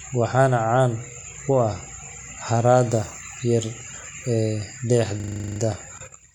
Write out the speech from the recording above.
waxaana caan ku ah harada yar ee dhexda